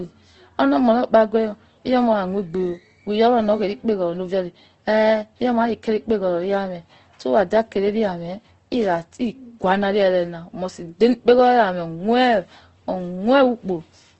omo rukpare ghuere iyome akhuegbe ghui iyo wena oghe ri ikpegho lo'oyori iyoma aikere ikpeghoro re'ame suwa adekere ikpegho re' ame ' ighuana re' ena uinust rele kpegho okhue okhue ukpo